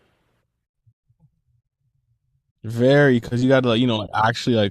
Very, because you gotta like you know like actually like